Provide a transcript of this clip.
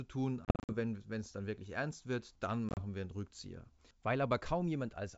tun, aber wenn es dann wirklich ernst wird, dann machen wir einen Rückzieher. Weil aber kaum jemand als